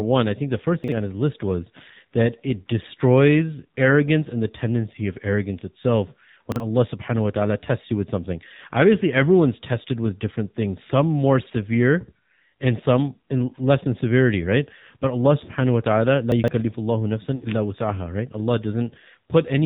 one, I think the first thing on his list was that it destroys arrogance and the tendency of arrogance itself when Allah subhanahu wa ta'ala tests you with something. Obviously, everyone's tested with different things, some more severe and some in less in severity, right? But Allah subhanahu wa ta'ala, la yukallifullahu nafsan illa wasaha, right? Allah doesn't put